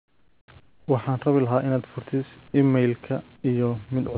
waxaan rabi lahaa in aad furtif iimaylka iyo mid